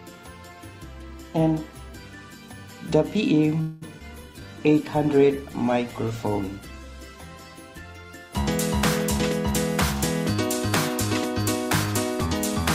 and the PM800 microphone.